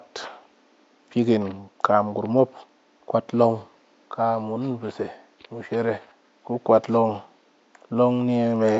pikin kam ngurum mop kwat long, ka mun bise e mushere ku kwat long long niya mee